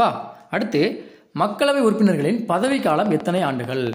அடுத்து மக்களவை உறுப்பினர்களின் பதவி காலம் எத்தனை ஆண்டுகள்